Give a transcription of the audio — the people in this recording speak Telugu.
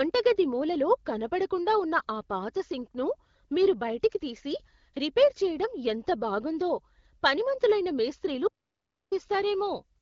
వంటగది మూలలో కనపడకుండా ఉన్న ఆ పాత సింక్ను మీరు బయటికి తీసి, రిపేర్ చేయటం ఎంత బాగుందో. పనిమంతులైన మేస్త్రీలు చేస్తారేమో.